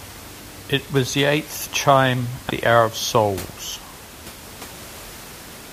It was the eighth chime the hour of souls.